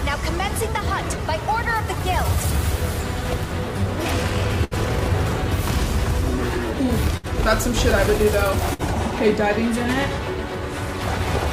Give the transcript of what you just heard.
Now commencing the hunt by order of the guild. Ooh, that's some shit I would do though. Okay, diving's in it.